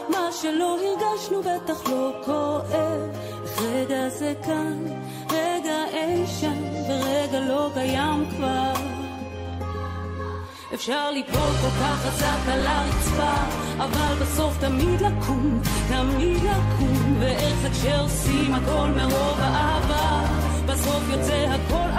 שלא הרגשנו בטח לא כואב. רגע זה כאן, רגע אי שם, ורגע לא קיים כבר. אפשר ליפול כל כך חזק על הרצפה, אבל בסוף תמיד לקום, תמיד לקום, ואיך זה כשעושים הכל מרוב האהבה, בסוף יוצא הכל